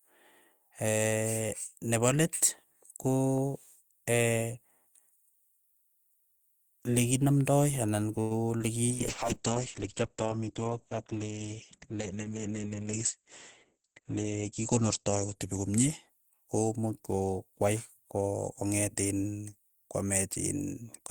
nepo let ko likinamndai ana ko lekiyaitai, lekichamtai amitwogik ak le- le- le- le- le- le kikonortai kotepi komie, komuch ko kwai ko kong'et in kwamech in